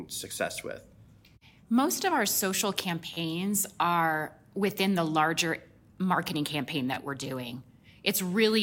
success with? Most of our social campaigns are within the larger marketing campaign that we're doing. It's really